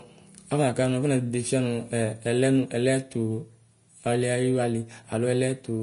afɔna nu nu ku nedefia nu ɛlɛ ɛlɛ tuu ɔluɛ ayalu alo ɛlɛ tuu